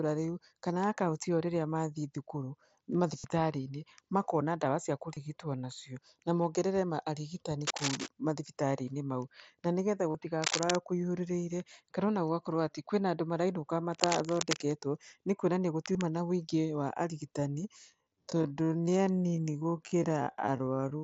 rĩu kana kauntĩ ĩyo rĩrĩa mathĩĩ mathibitari-inĩ makona ndawa cia kũrigitwo nacio na mongerere arigitani kũu mathibitari-inĩ mau na nĩgetha gũtigakorwo kũihũrĩrĩire kana ona gũgakorwo atĩ kwĩna andũ marainũka mathondeketwo nĩ kuonania gũtiuma na ũingĩ wa arigitani tondũ nĩ anini gũkĩra arwaru